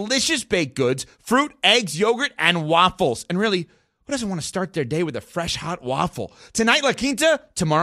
delicious baked goods, fruit, eggs, yogurt, and waffles. And really, who doesn't want to start their day with a fresh hot waffle? Tonight, La Quinta, tomorrow,